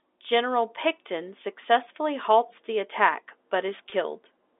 General Picton successfully halts the attack but is killed.